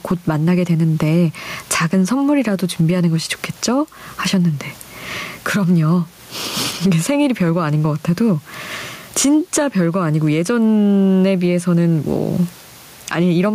곧 만나게 되는데 작은 선물이라도 준비하는 것이 좋겠죠? 하셨는데. 그럼요. 생일이 별거 아닌 것 같아도 진짜 별거 아니고 예전에 비해서는 뭐 아니 이런